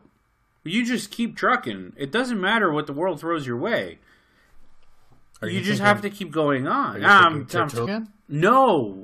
You just keep trucking. It doesn't matter what the world throws your way. You, you, just have to keep going on. Are you I'm, I'm, again? No,